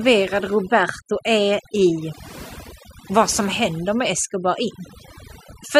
involverad Roberto är i vad som händer med Escobar Inc. För